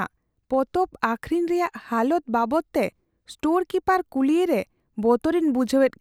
ᱯᱚᱛᱚᱵ ᱟᱹᱠᱷᱨᱤᱧ ᱨᱮᱭᱟᱜ ᱦᱟᱞᱚᱛ ᱵᱟᱵᱚᱫᱛᱮ ᱥᱴᱳᱨ ᱠᱤᱯᱟᱨ ᱠᱩᱞᱤᱭᱮ ᱨᱮ ᱵᱚᱛᱚᱨᱤᱧ ᱵᱩᱡᱷᱟᱹᱣᱮᱫ